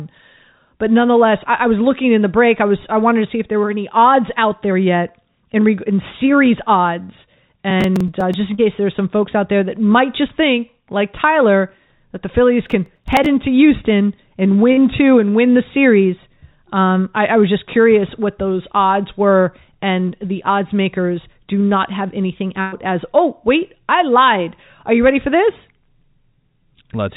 But nonetheless, I, I, was looking in the break. I was I wanted to see if there were any odds out there yet in in series odds, and uh, just in case there's some folks out there that might just think like Tyler that the Phillies can head into Houston and win two and win the series. Um, I, I was just curious what those odds were, and the odds makers do not have anything out as, oh, wait, I lied. Are you ready for this? Let's